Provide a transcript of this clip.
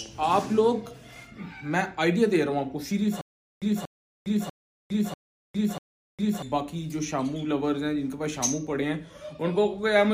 आप लोग मैं आइडिया दे रहा हूँ आपको सीरियसली बाकी जो शामू लवर्स हैं जिनके पास शामू पड़े हैं उनको यार